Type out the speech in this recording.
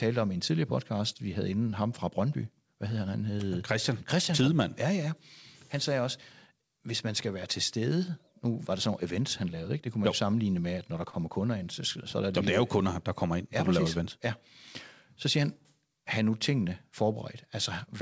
talte om i en tidligere podcast, vi havde inden ham fra Brøndby. Hvad hedder han? han hed, Christian. Christian. Tidemand. Ja, ja. Han sagde også, hvis man skal være til stede, nu var det sådan nogle events, han lavede, ikke? Det kunne man jo, jo sammenligne med, at når der kommer kunder ind, så, så er der... Jamen, det er jo kunder, der kommer ind, ja, når du laver events. Ja. Så siger han, have nu tingene forberedt. Altså, vær